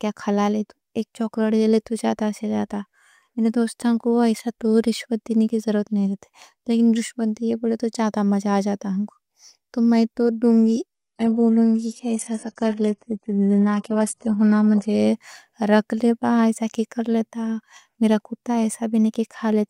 کیا کھلا لے، ایک چاکلیٹ لے۔ میرے دوستان کو رشوت دینے کی ضرورت نہیں پڑتے، لیکن رشوت دینے کے بولے تو، میں تو دوں گی۔ میں بولوں گی کہ ایسا سا کر لیتے، دنا کے واسطے، ہونا، مجھے رکھ لے بھائی۔ ایسا کی کر لیتا؛ میرا کتا ایسا بھی نہیں کہ کھا لیتا